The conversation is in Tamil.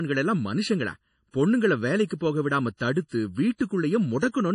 எல்லாம் மனுஷங்களா? பொண்ணுங்கள வேலைக்கு போக விடாம தடுத்து வீட்டுக்குள்ளயே முடக்கணும்னு